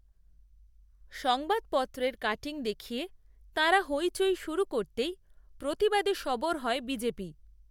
সংবাদপত্রের কাটিং দেখিয়ে, তাঁরা হৈচৈ শুরু করতেই, প্রতিবাদে সরব হয় বিজেপি